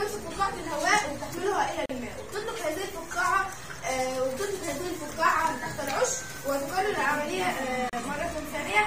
فقاعة الهواء وبتحملها إلى الماء وبتطلق هذه الفقاعة آه وبتطلق هذه الفقاعة تحت العش وتكرر العملية آه مرة ثانية